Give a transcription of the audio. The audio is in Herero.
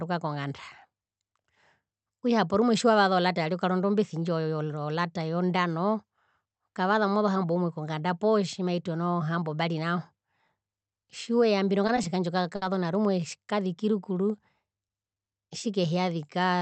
konganda okutja porumwe tjiwavasa olata okaronda ombesi indji oo lata yondano okavaza mozohamboumwe poo tjimaitono hambombari nao tjiweya mbino kanatje kandje okakazona rumwe kaziki rukuru tjikehiyazika